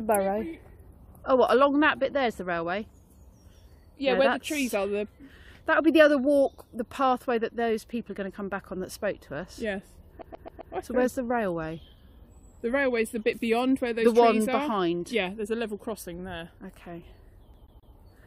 burrow. We... Oh, what, along that bit there's the railway? Yeah, no, where that's... the trees are. The... That'll be the other walk, the pathway that those people are going to come back on that spoke to us. Yes. Okay. Oh, so where's the railway? The railway's the bit beyond where those the trees are. The one behind. Yeah, there's a level crossing there. Okay.